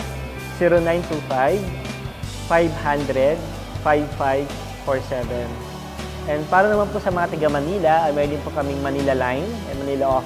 0925 500 5547. And para naman po sa mga taga Manila, ay meron po kaming Manila line and Manila